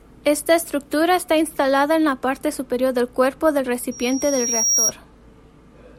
Esta estructura está instalada en la parte superior del cuerpo del recipiente del reactor.